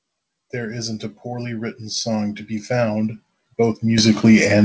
There isn't a poorly written song to be found, both musically and